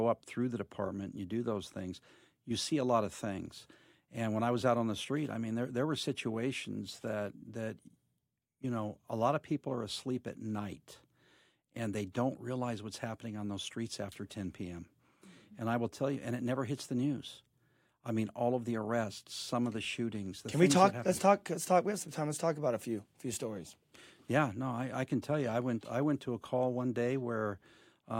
up through the department and you do those things, you see a lot of things. And when I was out on the street, I mean, there, there were situations that, that, you know, a lot of people are asleep at night and they don't realize what's happening on those streets after 10 p.m. Mm-hmm. And I will tell you, and it never hits the news. I mean, all of the arrests, some of the shootings. The can we talk? Let's talk. Let's talk. We have some time. Let's talk about a few few stories. Yeah, no, I, I can tell you, I went I went to a call one day where